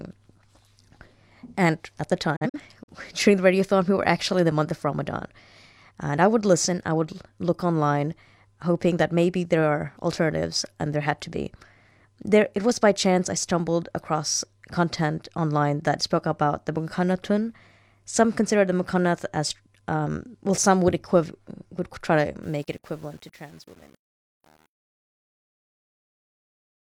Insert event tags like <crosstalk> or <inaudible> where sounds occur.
And at the time, <laughs> during the radiothon, we were actually in the month of Ramadan. And I would listen, I would look online, hoping that maybe there are alternatives, and there had to be. There, it was by chance I stumbled across content online that spoke about the Mukhannathun. Some consider the Mukhannath as, um, well, some would, equiv- would try to make it equivalent to trans women, um, which I probably wouldn't because I don't